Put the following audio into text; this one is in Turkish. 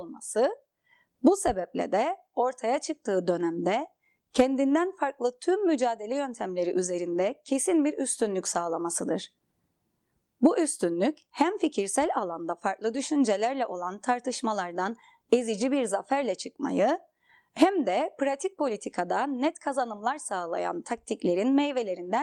olması. Bu sebeple de ortaya çıktığı dönemde kendinden farklı tüm mücadele yöntemleri üzerinde kesin bir üstünlük sağlamasıdır. Bu üstünlük hem fikirsel alanda farklı düşüncelerle olan tartışmalardan ezici bir zaferle çıkmayı hem de pratik politikada net kazanımlar sağlayan taktiklerin meyvelerinden